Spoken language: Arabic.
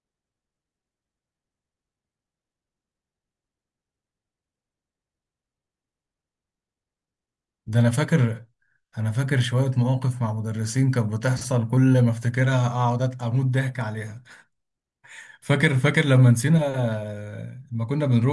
ده انا فاكر انا فاكر شوية مواقف مع مدرسين كانت بتحصل كل ما افتكرها اقعد أت- اموت ضحك عليها فاكر فاكر لما نسينا لما كنا